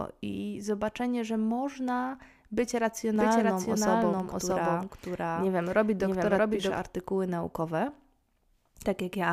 i zobaczenie, że można być racjonalną osobą, która, nie wiem, robi doktorat, pisze artykuły naukowe, tak jak ja